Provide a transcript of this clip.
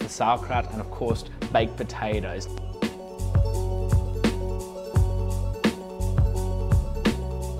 sauerkraut, and of course, baked potatoes.